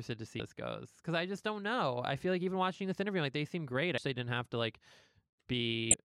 to see this goes because I just don't know. I feel like even watching this interview, like they seem great. they didn't have to like be,